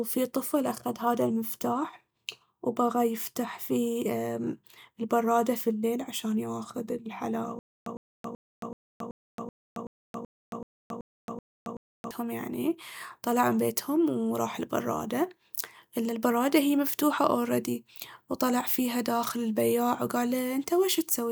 طفل أخذ هذا المفتاح وبغى يفتح فيه امم البرادة في الليل عشان ياخذ الحلاوة بيتهم يعني وطلع من بيتهم وراح البرادة. إلا البرادة هي مفتوحة أولردي، وطلع فيها داخل البياع وقال له انته ويش تسوي